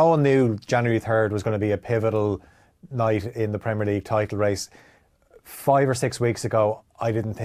all knew January third was going to be a pivotal night in the Premier League title race. Five or six weeks ago, I didn't